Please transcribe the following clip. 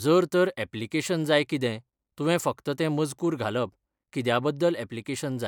जर तर एप्लीकेशन जाय कितें, तुवें फक्त तें मजकूर घालप, कित्या बद्दल एप्लीकेशन